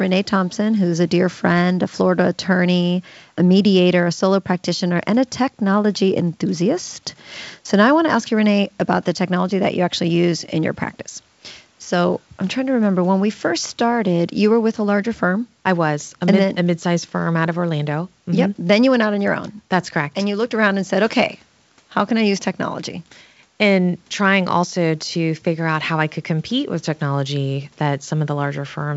Renee Thompson, who's a dear friend, a Florida attorney, a mediator, a solo practitioner, and a technology enthusiast. So now I want to ask you, Renee, about the technology that you actually use in your practice. So I'm trying to remember when we first started, you were with a larger firm. I was a, mid, then, a mid-sized firm out of Orlando. Mm-hmm. Yep. Then you went out on your own. That's correct. And you looked around and said, okay, how can I use technology? and trying also to figure out how I could compete with technology that some of the larger firms